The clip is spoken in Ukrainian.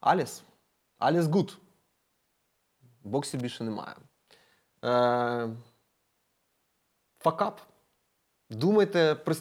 Аліс. Аліс Гуд. В боксі більше немає. Е, Факап. Думайте простіше